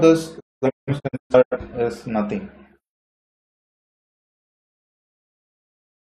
this the IMU sensor is nothing